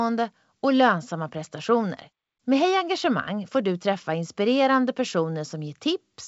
och lönsamma prestationer. Med Hej Engagemang får du träffa inspirerande personer som ger tips